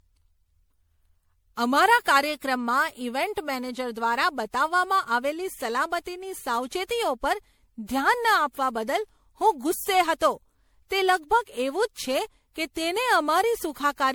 અમારા કાર્યક્રમમાં event manager દ્વારા બતાવવામાં આવેલી સલામતીની સાવચેતીઓ પર ધ્યાન ન આપવા બદલ હું ગુસ્સે હતો. તે લગભગ એવું જ છે કે તેને અમારી સુખાકારીની